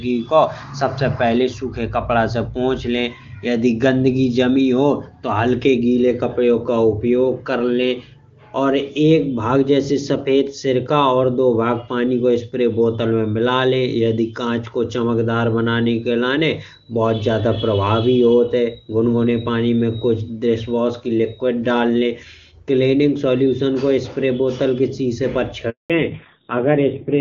को सबसे पहले सूखे कपड़ा से पोंछ लें। यदि गंदगी जमी हो तो हल्के गीले कपड़े का उपयोग कर लें। और एक भाग जैसे सफेद सिरका और दो भाग पानी को स्प्रे बोतल में मिला लें। यदि कांच को चमकदार बनाने के लाने बहुत ज्यादा प्रभावी होत है। गुनगुने पानी में कुछ डिसवॉश की लिक्विड डाल लें। क्लीनिंग सोल्यूशन को स्प्रे बोतल को शीशे पर छिडके अगर स्प्रे